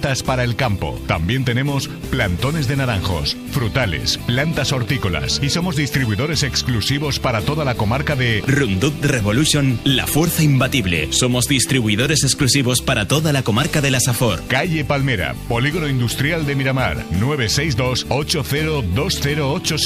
para el campo. También tenemos plantones de naranjos, frutales, plantas hortícolas y somos distribuidores exclusivos para toda la comarca de Rundut Revolution, la fuerza imbatible. Somos distribuidores exclusivos para toda la comarca de la Safor. Calle Palmera, Polígono Industrial de Miramar, 962 802087.